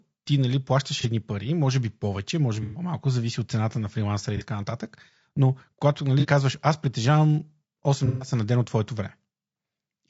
ти нали, плащаш едни пари, може би повече, може по-малко, зависи от цената на фрилансера и така нататък, но когато нали, казваш аз притежавам 8 на ден от твоето време